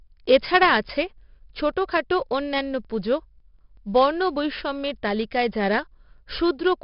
এ ছাড়া আছে ছোটখাটো অন্যান্য পুজো; বর্ণবৈষম্যের তালিকায় যারা